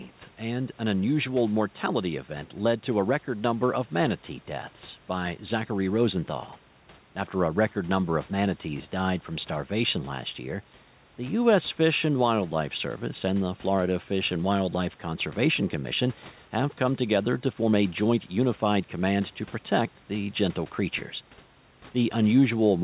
and an unusual mortality event led to a record number of manatee deaths by Zachary Rosenthal. After a record number of manatees died from starvation last year, the U.S. Fish and Wildlife Service and the Florida Fish and Wildlife Conservation Commission have come together to form a joint unified command to protect the gentle creatures the unusual